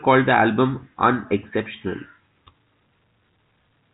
called the album "unexceptional".